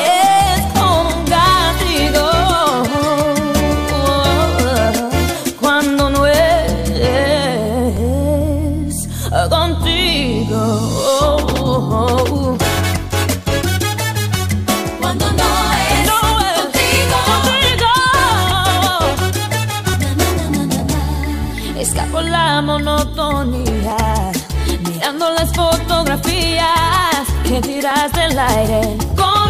Cuando no es contigo, Escapó la monotonía, mirando las fotografías que tiras del aire con